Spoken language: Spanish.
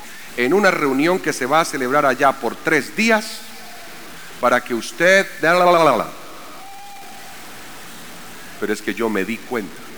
en una reunión que se va a celebrar allá por tres días para que usted... Pero es que yo me di cuenta.